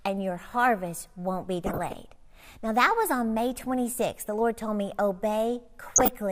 and your harvest won't be delayed. Now, that was on May 26th. The Lord told me, Obey quickly,